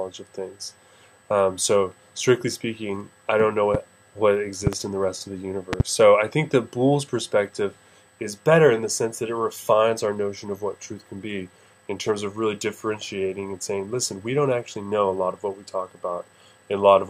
of things. Um, so, strictly speaking, I don't know what, what exists in the rest of the universe. So, I think that Boole's perspective is better in the sense that it refines our notion of what truth can be in terms of really differentiating and saying, listen, we don't actually know a lot of what we talk about a lot of